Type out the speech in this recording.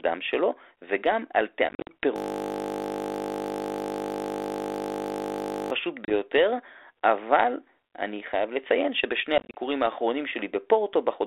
שלו וגם על טעמים פירותיים הפשוט ביותר, אבל אני חייב לציין שבשני הביקורים האחרונים שלי בפורטו